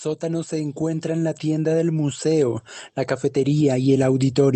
sótano se encuentran la tienda del museo, la cafetería y el auditorio.